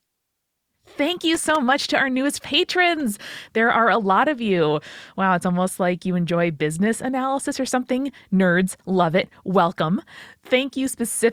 Thank you so much to our newest patrons. There are a lot of you. Wow, it's almost like you enjoy business analysis or something. Nerds love it. Welcome. Thank you specifically